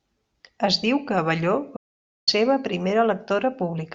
Es diu que Abelló seva primera lectora pública.